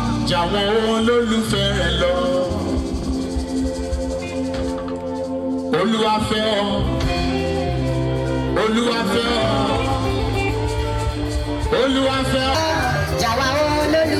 jàwọn olólùfẹ́ rẹ lọ. Olúwa ọ olúwa fẹ́ ọ olúwa fẹ́ ọ jàwá olólùfẹ́